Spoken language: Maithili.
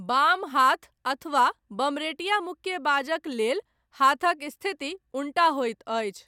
बाम हाथ अथवा बमरेटिया मुक्केबाजक लेल हाथक स्थिति उनटा होइत अछि।